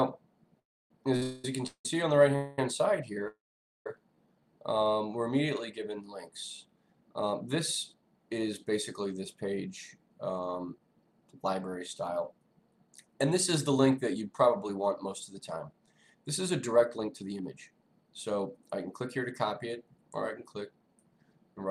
as you can see on the right hand side here, um, we're immediately given links. Um, this is basically this page um, library style. And this is the link that you'd probably want most of the time. This is a direct link to the image. So I can click here to copy it, or I can click and